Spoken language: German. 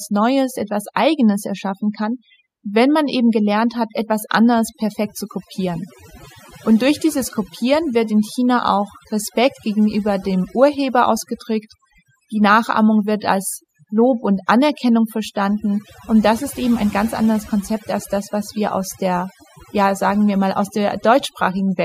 Neues, etwas Eigenes erschaffen kann, wenn man eben gelernt hat, etwas anderes perfekt zu kopieren. Und durch dieses Kopieren wird in China auch Respekt gegenüber dem Urheber ausgedrückt. Die Nachahmung wird als Lob und Anerkennung verstanden. Und das ist eben ein ganz anderes Konzept als das, was wir aus der ja, sagen wir mal, aus der deutschsprachigen